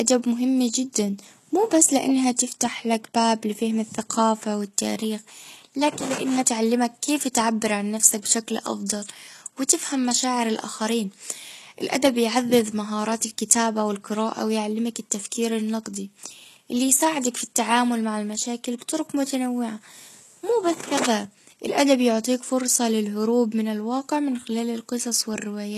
الادب مهمة جدا مو بس لانها تفتح لك باب لفهم الثقافة والتاريخ لكن لانها تعلمك كيف تعبر عن نفسك بشكل افضل وتفهم مشاعر الاخرين. الادب يعزز مهارات الكتابة والقراءة ويعلمك التفكير النقدي. اللي يساعدك في التعامل مع المشاكل بطرق متنوعة مو بس كذا الادب يعطيك فرصة للهروب من الواقع من خلال القصص والروايات.